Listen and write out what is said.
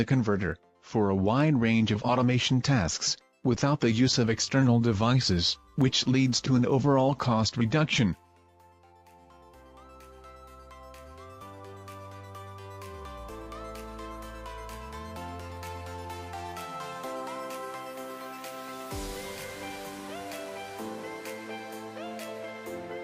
the converter for a wide range of automation tasks without the use of external devices, which leads to an overall cost reduction.